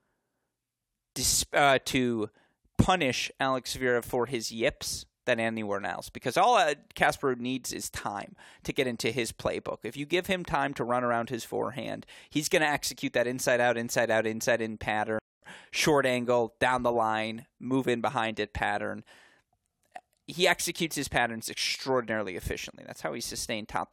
uh, to punish Alex Zverev for his yips than anywhere else because all Casper uh, needs is time to get into his playbook. If you give him time to run around his forehand, he's going to execute that inside out, inside out, inside in pattern short angle down the line, move in behind it pattern. He executes his patterns extraordinarily efficiently. That's how he sustained top